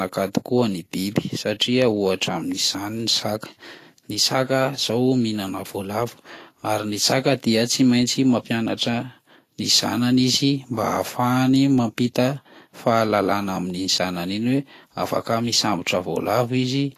tokoa ny biby satria ohatra amin'izany ny saka, ny saka zao mihinana voalavo ary ny saka dia tsy maintsy mampianatra ny zanany izy mba hahafahany mampita fahalalana amin'iny zanany iny hoe afaka misambotra voalavo izy